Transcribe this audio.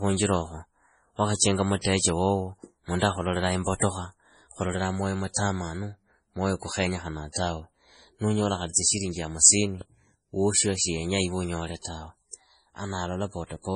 khunjirokho, wakhakinga mutecha wowo, mundu akhulolelaa imbotokha, akhulolelaa myoyo mutamanu. myoyo kukhenyekhanaa tawe. Nunyola khali shilinji hamusini, woosho shiyenyaa iwe unyole tawe. Andaalola potapota